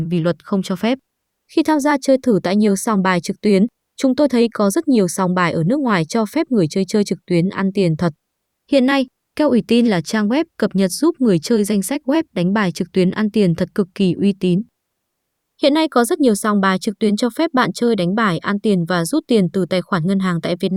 vì luật không cho phép. Khi tham gia chơi thử tại nhiều sòng bài trực tuyến, chúng tôi thấy có rất nhiều sòng bài ở nước ngoài cho phép người chơi chơi trực tuyến ăn tiền thật. Hiện nay, Keo ủy tin là trang web cập nhật giúp người chơi danh sách web đánh bài trực tuyến ăn tiền thật cực kỳ uy tín. Hiện nay có rất nhiều sòng bài trực tuyến cho phép bạn chơi đánh bài ăn tiền và rút tiền từ tài khoản ngân hàng tại Việt